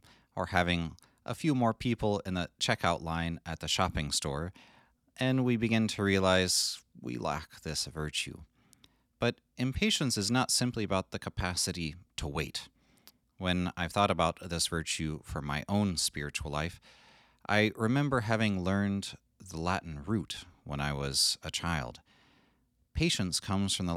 or having a few more people in the checkout line at the shopping store, and we begin to realize we lack this virtue. But impatience is not simply about the capacity to wait. When I've thought about this virtue for my own spiritual life, I remember having learned the Latin root when I was a child. Patience comes from the